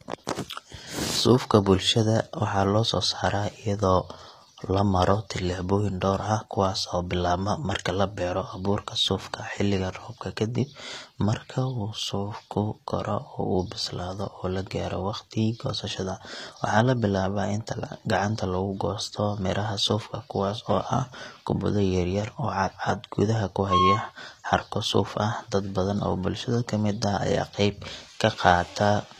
Suufka bulshada waxaa loo soo saara ayado la maro tilaboyin door ah oo bilaabma xiliga abuurka suufka, kadib marka uu suufka karo oo soo weynado oo lagaaro waqti goosashada, waxaa labilaaba in gacanta la goosto miraha suufka kuwaas oo ah kubadaha suufka oo gudaha kuleh cadcad suuf ah, dad badan oo bulshada ayaa qeyb kaqaata